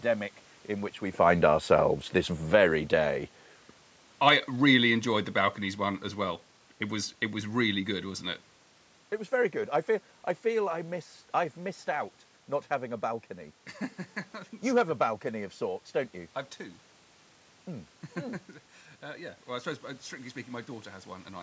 pandemic in which we find ourselves this very day. I really enjoyed the balconies one as well. It was it was really good, wasn't it? It was very good. I feel I feel I missed I've missed out not having a balcony. you have a balcony of sorts, don't you? I've two. Mm. uh, yeah. Well, I suppose, strictly speaking, my daughter has one and I